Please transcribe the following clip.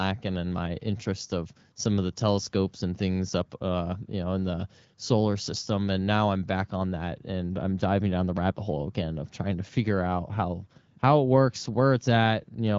lacking in my interest of some of the telescopes and things up uh you know in the solar system and now I'm back on that and I'm diving down the rabbit hole again of trying to figure out how how it works, where it's at, you know,